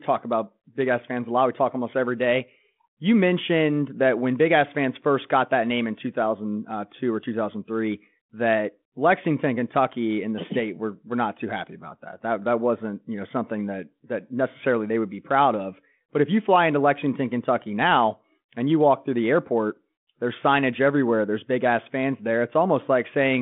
talk about big ass fans a lot. We talk almost every day. You mentioned that when big ass fans first got that name in 2002 uh, or 2003, that Lexington, Kentucky, in the state were were not too happy about that. That that wasn't you know something that that necessarily they would be proud of. But if you fly into Lexington, Kentucky now, and you walk through the airport, there's signage everywhere. There's big ass fans there. It's almost like saying